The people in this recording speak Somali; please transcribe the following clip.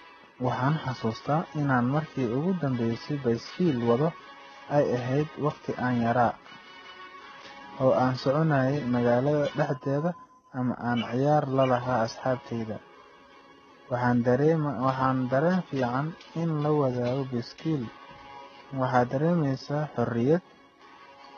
waxaan xasuustaa inaan markii ugu dambeysay baaskiil wado ay ahayd waqti aan yara , oo aan soconayay magaalada dhexdeeda ama aan ciyaar la lahaa asxaabtayda. Waa dareen fiican in la wado baaskiil waxaad dareemeysaa xorriyad,